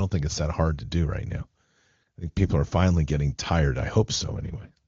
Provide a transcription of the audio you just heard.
don't think it's that hard to do right now. I think people are finally getting tired. I hope so, anyway.